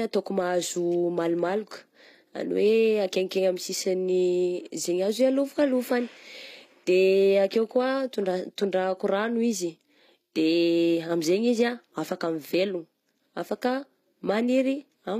ataoko mahazo malomaloka izany hoe akenikeny amin'ny sisin'ny izay azo hialofalofany da akeo koa to-tandrahako ragno izy, de amin'izegny izy ah afaka mivelogna, afaka magniry amin'ny